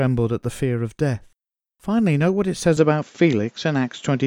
trembled at the fear of death. Finally, note what it says about Felix in Acts